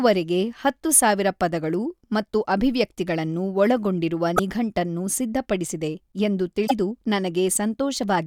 ಇದುವರೆಗೆ ಹತ್ತು ಸಾವಿರ ಪದಗಳು ಮತ್ತು ಅಭಿವ್ಯಕ್ತಿಗಳನ್ನು ಒಳಗೊಂಡಿರುವ ನಿಘಂಟನ್ನು ಸಿದ್ಧಪಡಿಸಿದೆ ಎಂದು ತಿಳಿದು ನನಗೆ ಸಂತೋಷವಾಗಿದೆ.